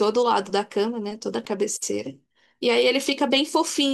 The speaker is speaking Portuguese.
todo o lado da cama, né? Toda a cabeceira. E aí ele fica bem fofinho.